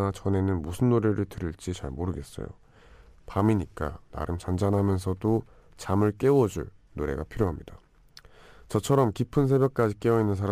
전에는 무슨 노래를 들을지 잘 모르겠어요. 밤이니까 나름 잔잔하면서도 잠을 깨워줄 노래가 필요합니다. 저처럼 깊은 새벽까지 깨어있는